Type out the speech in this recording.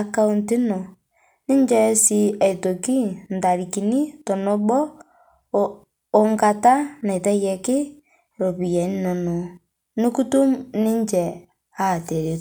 account inoo, ninshooyo sii aitoki ntarikini otonobo onkata naitayaki ropiyani inonoo nukutum ninshe ateretuu